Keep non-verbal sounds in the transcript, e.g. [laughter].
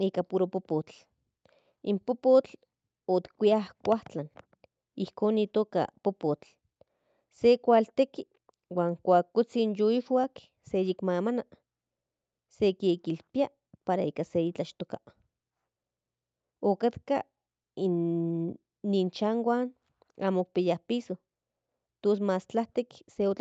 nikan puro popotl in popotl otkuiaia kuajtlan [noise] inkon nitoka popotl se kualteki huan cuando se yi ishhuak se yimamana se kilipia para kintlashtoka otkatka ni chanhuan amo ikpiaya piso tos mas tlaktek se